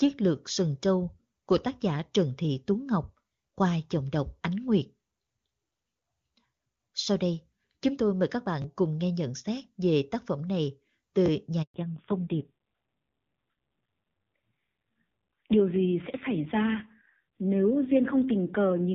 Chiếc lược sừng trâu của tác giả Trần Thị Tú Ngọc qua giọng đọc Ánh Nguyệt. Sau đây, chúng tôi mời các bạn cùng nghe nhận xét về tác phẩm này từ nhà văn Phong Điệp. Điều gì sẽ xảy ra nếu Duyên không tình cờ nhìn